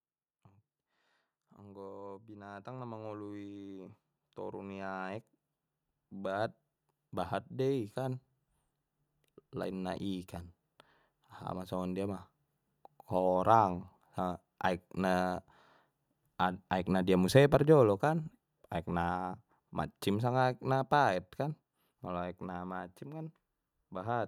Anggo binatang na mangolu i toru ni aek bahat bahat dei kan lain na ikan ha ma songonjia ma horang, ha aek na aek na dia muse parjolo kan aek na maccim sanga aek na paet kan molo aek na maccim kan bahat